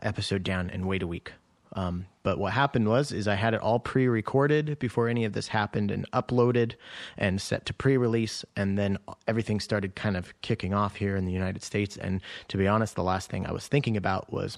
episode down and wait a week. Um, but what happened was is I had it all pre-recorded before any of this happened and uploaded and set to pre-release and then everything started kind of kicking off here in the United States and to be honest the last thing I was thinking about was